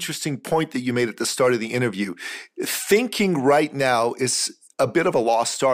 interesting point that you made at the start of the interview. Thinking right now is a bit of a lost start.